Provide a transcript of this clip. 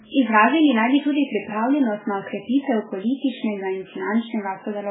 Izrazili naj bi tudi pripravljenost na okrepitev političnega in finančnega